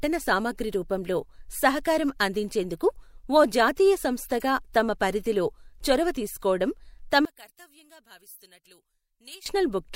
పఠన సామగ్రి రూపంలో సహకారం అందించేందుకు ఓ జాతీయ సంస్థగా తమ పరిధిలో చొరవ తీసుకోవడం తమ కర్తవ్యంగా భావిస్తున్నట్లు నేషనల్ బుక్